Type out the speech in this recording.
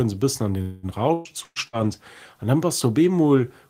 kannst ein bisschen an den Rauschzustand und dann bist du bemol